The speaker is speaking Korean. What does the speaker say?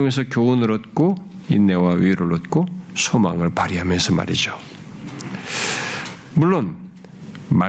통해서 교훈을 얻고 인내와 위로를 얻고 소망을 발휘하면서 말이죠. 물론